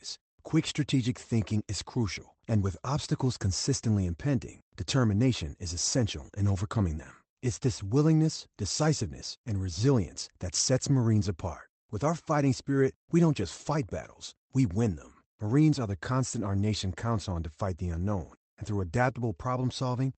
quick strategic thinking is crucial and with obstacles consistently impending determination is essential in overcoming them it's this willingness, decisiveness, and resilience that sets Marines apart. With our fighting spirit, we don't just fight battles, we win them. Marines are the constant our nation counts on to fight the unknown. And through adaptable problem solving,